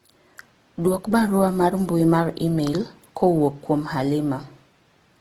dwok barua mar mbui mar email kowuok kuom Halima